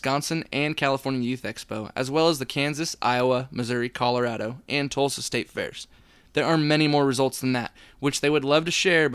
Wisconsin and California Youth Expo, as well as the Kansas, Iowa, Missouri, Colorado, and Tulsa State Fairs. There are many more results than that, which they would love to share, but